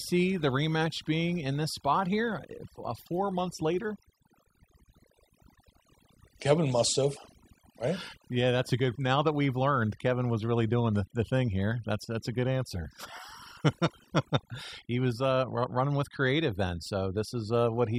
see the rematch being in this spot here uh, four months later? Kevin must have, right? Yeah, that's a good. Now that we've learned, Kevin was really doing the, the thing here. That's that's a good answer. he was uh, r- running with creative then, so this is uh, what he